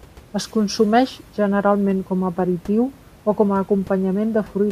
Es consumeix generalment com a aperitiu o com a acompanyament de fruita